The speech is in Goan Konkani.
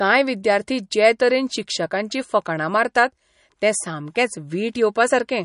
कांय विद्यार्थी जे तरेन शिक्षकांचीं फकाणां मारतात तें सामकेंच वीट येवपासारकें